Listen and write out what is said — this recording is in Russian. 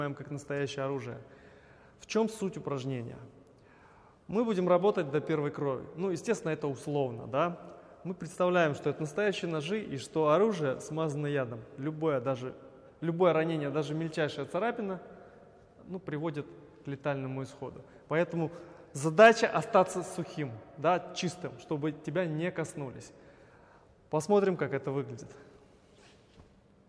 как настоящее оружие. В чем суть упражнения? Мы будем работать до первой крови. Ну, естественно, это условно, да? мы представляем, что это настоящие ножи и что оружие смазано ядом. Любое, даже, любое ранение, даже мельчайшая царапина, ну, приводит к летальному исходу. Поэтому задача остаться сухим, да, чистым, чтобы тебя не коснулись. Посмотрим, как это выглядит.